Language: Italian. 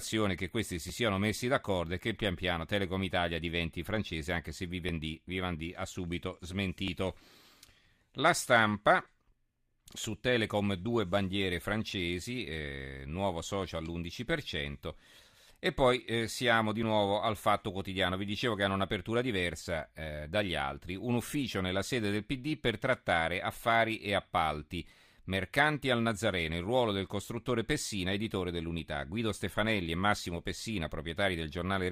che questi si siano messi d'accordo e che pian piano Telecom Italia diventi francese, anche se Vivendi, Vivendi ha subito smentito. La stampa su Telecom due bandiere francesi, eh, nuovo socio all'11%. E poi eh, siamo di nuovo al Fatto Quotidiano. Vi dicevo che hanno un'apertura diversa eh, dagli altri. Un ufficio nella sede del PD per trattare affari e appalti. Mercanti al Nazareno, il ruolo del costruttore Pessina, editore dell'unità. Guido Stefanelli e Massimo Pessina, proprietari del giornale